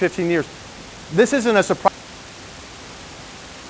15 years. This isn't a surprise